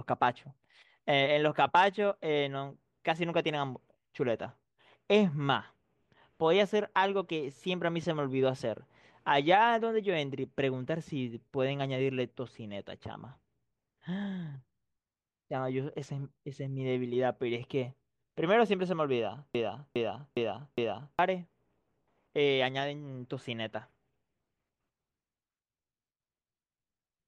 capachos. Eh, en los capachos eh, no, casi nunca tienen hamb- chuleta. Es más, podía hacer algo que siempre a mí se me olvidó hacer. Allá donde yo entré, preguntar si pueden añadirle tocineta, chama. Chama, yo, esa es, esa es mi debilidad, pero es que, primero, siempre se me olvida. lugares eh, añaden tocineta.